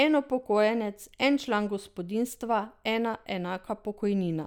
En upokojenec, en član gospodinjstva, ena enaka pokojnina.